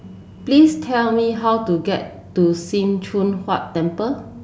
please tell me how to get to Sim Choon Huat Temple